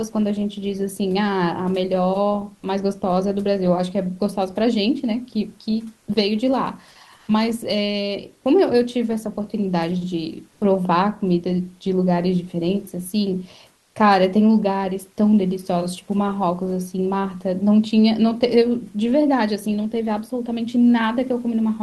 quando a gente diz assim, ah, a melhor, a mais gostosa é do Brasil, eu acho que é gostosa pra gente, né, que, que veio de lá. Mas é, como eu, eu tive essa oportunidade de provar comida de lugares diferentes, assim, cara, tem lugares tão deliciosos, tipo Marrocos, assim, Marta, não tinha, não te- eu, de verdade, assim, não teve absolutamente nada que eu comi no